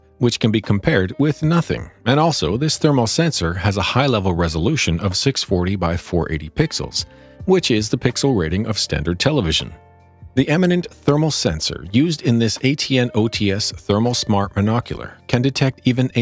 which can be compared with nothing. And also, this thermal sensor has a high-level resolution of 640 by 480 pixels, which is the pixel rating of standard television. The eminent thermal sensor used in this ATN OTS Thermal Smart Monocular can detect even a